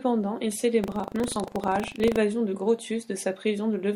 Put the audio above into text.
Cependant, il célébra, non sans courage, l’évasion de Grotius de sa prison de